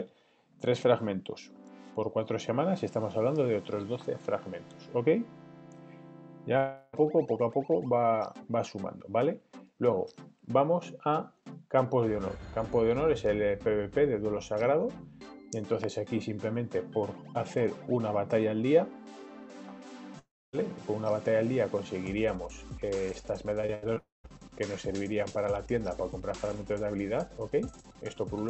Tres fragmentos por cuatro semanas y estamos hablando de otros 12 fragmentos, ¿ok? Ya poco, poco a poco va, va sumando, ¿vale? Luego, vamos a Campos de Honor. Campo de Honor es el PvP de Duelo Sagrado entonces aquí simplemente por hacer una batalla al día, ¿vale? Con una batalla al día conseguiríamos eh, estas medallas de honor que nos servirían para la tienda para comprar fragmentos de habilidad, ¿ok? Esto por un